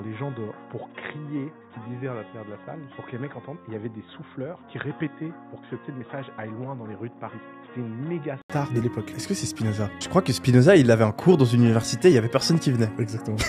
les gens dehors pour crier ce qu'ils disaient à l'intérieur de la salle pour que les mecs entendent. il y avait des souffleurs qui répétaient pour que ce type de message aille loin dans les rues de Paris. C'était une méga star de l'époque. Est-ce que c'est Spinoza Je crois que Spinoza, il avait un cours dans une université, il y avait personne qui venait. Exactement.